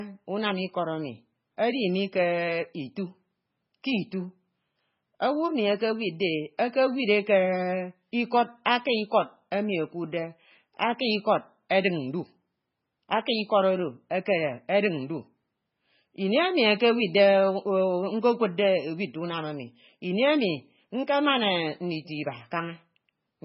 unum ikod emi edi mi ke itọ ke ito owu emi ekewidde e ekewia e ke aki ikọd emi ekaudde aki ikọd edenndu, aki ikọd oro ekere edenndu, mi emi nkekudde e, widde unam ini oro nkeman ndito iba kaña,